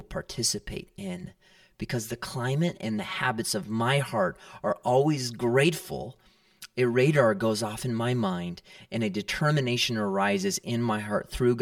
participate in because the climate and the habits of my heart are always grateful. A radar goes off in my mind, and a determination arises in my heart through